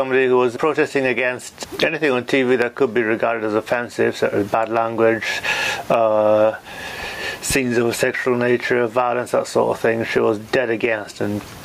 somebody who was protesting against anything on TV that could be regarded as offensive, such as bad language, uh, scenes of a sexual nature, violence, that sort of thing. She was dead against, and